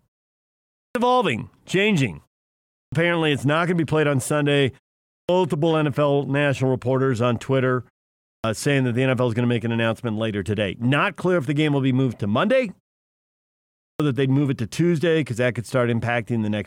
evolving, changing. apparently, it's not going to be played on Sunday. Multiple NFL national reporters on Twitter uh, saying that the NFL is going to make an announcement later today. Not clear if the game will be moved to Monday. that they'd move it to Tuesday because that could start impacting the next